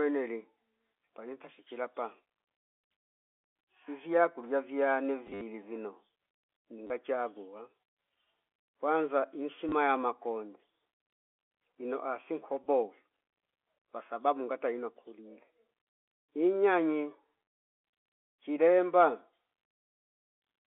kweneli panye tafikila pamu iviya kulia viyane viiili vino ninga chagua kwanza insima yama koni ino asi nkobo kwasababu ngata ino kulile inyanye chilemba